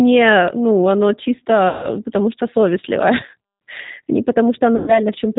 не, ну, оно чисто потому что совестливое, не потому что она реально в чем-то